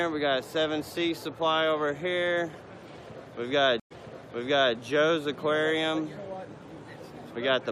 we got 7C supply over here, we've got Joe's Aquarium, we got the